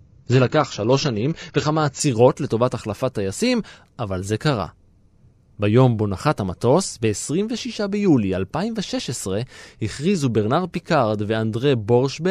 זה לקח שלוש שנים וכמה עצירות לטובת החלפת טייסים, אבל זה קרה. ביום בו נחת המטוס, ב-26 ביולי 2016, הכריזו ברנר פיקארד ואנדרה בורשברג,